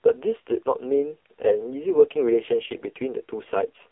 but this did not mean an easy working relationship between the two sides